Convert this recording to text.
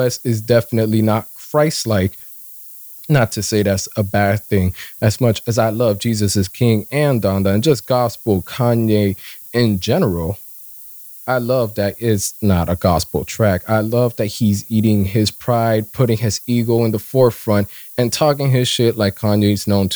West is definitely not Christ like, not to say that's a bad thing as much as i love jesus is king and donda and just gospel kanye in general I love that it's not a gospel track. I love that he's eating his pride, putting his ego in the forefront, and talking his shit like Kanye's known to